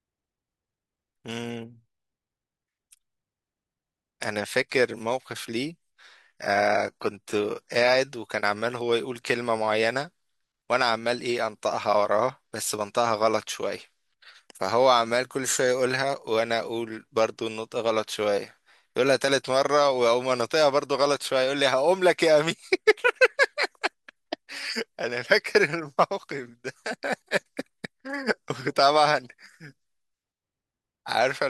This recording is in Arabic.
مم. أنا فاكر موقف لي آه كنت قاعد وكان عمال هو يقول كلمة معينة وأنا عمال إيه أنطقها وراه بس بنطقها غلط شوية فهو عمال كل شوية يقولها وأنا أقول برضو النطق غلط شوية يقولها تالت مرة وأقوم أنطقها برضو غلط شوية يقول لي هقوم لك يا أمين أنا فاكر الموقف ده وطبعا عارفة